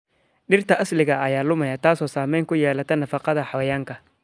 Dhirta asaliga ah ayaa lumaya, taasoo saameyn ku yeelata nafaqada xayawaanka.